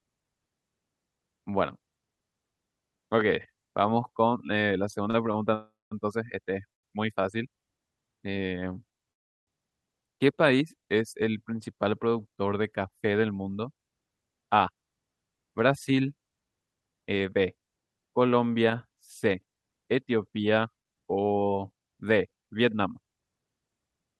Bueno, ok, vamos con eh, la segunda pregunta entonces, este es muy fácil. Eh, ¿qué país es el principal productor de café del mundo? A. Brasil. eh, B. Colombia. C. Etiopía. O D. Vietnam.